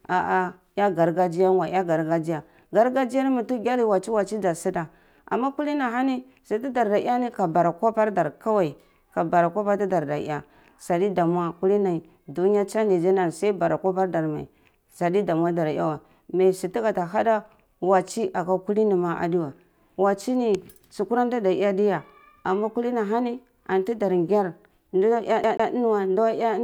ah ah eh ghagaji meh tighyah watch watchi ga suda amma kulini ah hani su tau dara eh ni ka bara kwapai dar kawai ka bara kwapa ta dar da eh sadeh dauwa kulin dunya changyzy ni ani sai bara kwaparda ani sadi damu ti dara eh weh mai su ta gada hada nar watsi aka nir kulini ma adiweh watsi ni sukura nda nda yeh adiweh ama kulini ahani ana dar ngar doh eh eni weh ndo eh eni